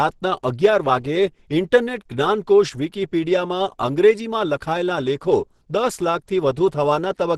રાતના અગિયાર વાગ્યે, ઈન્ટરનેટ જ્ઞાનકોશ વિકિપીડિયામાં અંગ્રેજીમાં લખાયેલાં લેખો દસ લાખથી વધુ થવાના